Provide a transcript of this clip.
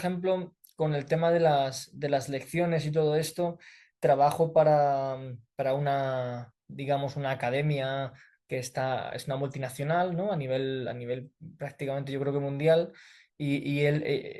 ejemplo, con el tema de las, de las lecciones y todo esto, trabajo para, mm, para una, digamos, una academia que está, es una multinacional, ¿no? A nivel, a nivel prácticamente yo creo que mundial, y, y el- e-